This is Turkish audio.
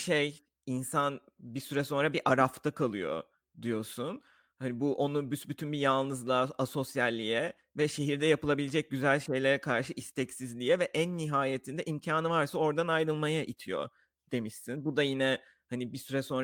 şey insan bir süre sonra bir arafta kalıyor diyorsun. Hani bu onu bütün bir yalnızlığa, asosyalliğe ve şehirde yapılabilecek güzel şeylere karşı isteksizliğe ve en nihayetinde imkanı varsa oradan ayrılmaya itiyor demişsin. Bu da yine hani bir süre sonra